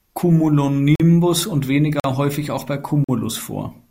Cumulonimbus und weniger häufig auch bei Cumulus vor.